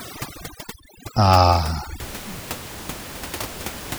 ah,